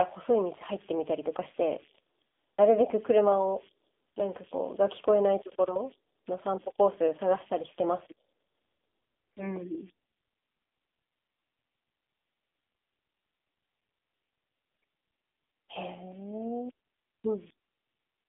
ら細い道入ってみたりとかして、なるべく車を、なんかこう、が聞こえないところの散歩コース探したりしてます。うん。へえ。うん。